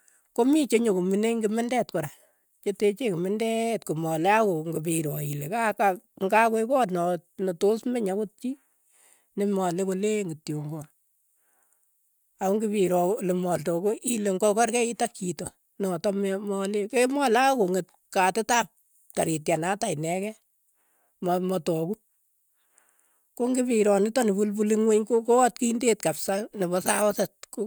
Komii chenyokominei eng' kimindet kora, chetechei kimindeeet, komale akoi kong'opiro ile ka- ka ng'akoek koot na ne tos meny akot chii, ne male koleen kityongan, ako ng'ipiroo olemaldai koi ile ng'okerkeit ak chito notok malee, ke male ako kong'et katit ap taritya natak inekei, ma- mataku, ko ng'ipiroo nitok ne pulpuli ingweny ko koot kindet kapsa nepa saoset ko-